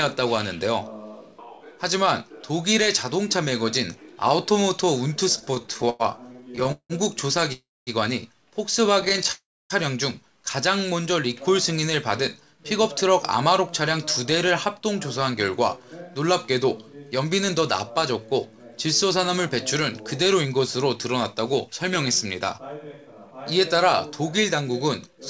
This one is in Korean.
하는데요. 하지만 독일의 자동차 매거진 아우토모토 운투스포트와 영국 조사기관이 폭스바겐 차량 중 가장 먼저 리콜 승인을 받은 픽업트럭 아마록 차량 두 대를 합동 조사한 결과 놀랍게도 연비는 더 나빠졌고 질소산화물 배출은 그대로인 것으로 드러났다고 설명했습니다. 이에 따라 독일 당국은